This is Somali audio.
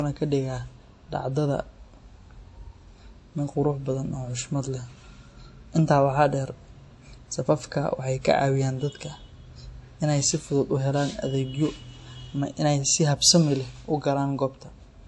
ka dhigaa dhacdada mid qurux badan oo xushmad leh. Intaa waxaa dheer, safafka waxay ka caawiyaan dadka inay si fudud u helaan adeegyo ama inay si habsami leh u galaan goobta,